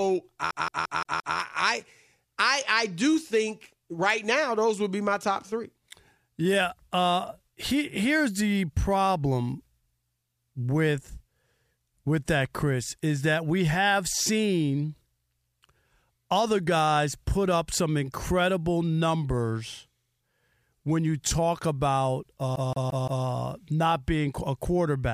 I I I, do think right now those would be my top three. Yeah. Uh, he, here's the problem with with that, Chris, is that we have seen other guys put up some incredible numbers when you talk about uh, not being a quarterback,